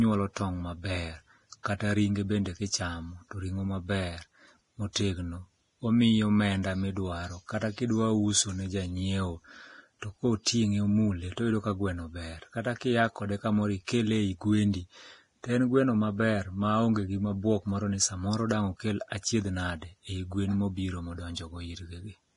onyuolo tong' maber kata ringe bende kichamo to ring'o maber motegno, omiyi omenda midwaro kata kidwa uso ne janyieo to koting'e omule toyudo ka gweno ber, kata kia kode kamoro ikele e i gwendi, to en gweno maber maonge gi buok moro ni samoro dang' okel achiedh nade e i gwen mobiro modonjogo irgi gi.